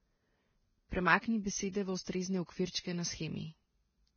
Premakni besede v ustrezne okvirčke na shemi.